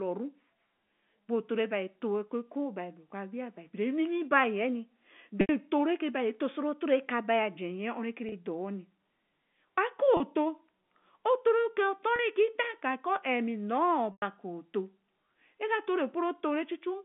lo-ue be atou rebi tou oku ɛkoo bi bra oku awee bi bra owiwi-bi be otou rebi tou si si ɛka bi oh reke ɛdo-oh akaa otou uto-reke ke-dan ka kɔ ɛɛh noū kaa otou reka tou poo atou reke chu-chu